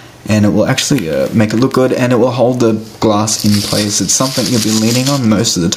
and it will actually uh, make it look good and it will hold the glass in place. It's something you'll be leaning on most of the